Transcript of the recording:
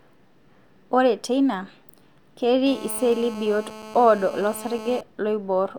ore teina. ketii iseli biot odoo losarg, iloiborr